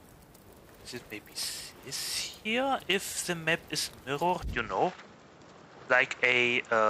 Is it maybe is here if the map is mirrored, you know? Like a uh,